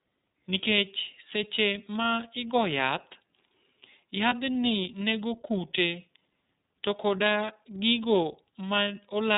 nikech seche ma igo yath, yadhni nego kute to kod gigo